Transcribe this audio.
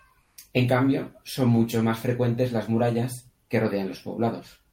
En cambio, son mucho más frecuentes las murallas, que rodean los poblados.